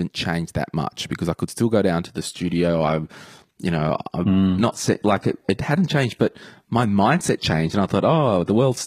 change that much because I could still go down to the studio. I, you know, I'm mm. not set, like it, it hadn't changed, but my mindset changed. And I thought, oh, the world